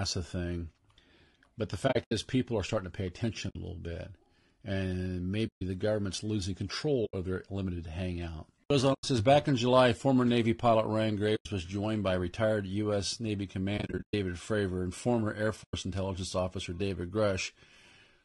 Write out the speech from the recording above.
NASA thing, but the fact is, people are starting to pay attention a little bit and maybe the government's losing control of their limited hangout. Goes on says, back in July, former Navy pilot Ryan Graves was joined by retired U.S. Navy Commander David Fravor and former Air Force Intelligence Officer David Grusch,